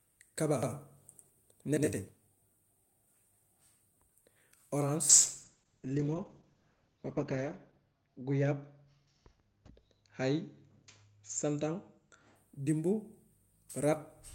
kaba, nete, oraas, limo, papakaya, guyaab, xay santang, dimbu, rat,